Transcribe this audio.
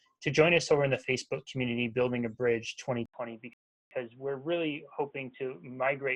to join us over in the Facebook community, Building a Bridge 2020, because we're really hoping to migrate